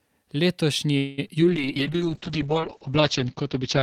Letošnji julij je bil tudi bolj oblačen kot običajno.